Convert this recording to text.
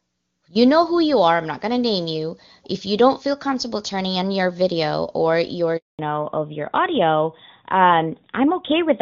you know who you are. I'm not going to name you. If you don't feel comfortable turning in your video or your, know, of your audio, um, I'm okay with